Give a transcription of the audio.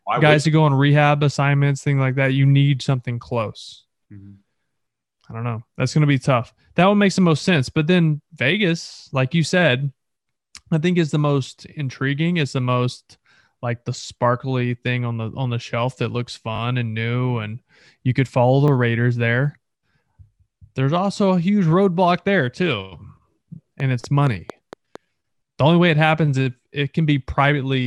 guys to go on rehab assignments, thing like that. You need something close. Mm-hmm. I don't know. That's going to be tough. That one makes the most sense. But then Vegas, like you said, I think is the most intriguing. Is the most like the sparkly thing on the on the shelf that looks fun and new, and you could follow the Raiders there. There's also a huge roadblock there too, and it's money. The only way it happens if it can be privately